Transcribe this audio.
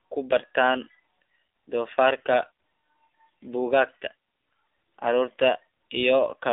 kubaratan dofarka bugagta, carurta iyo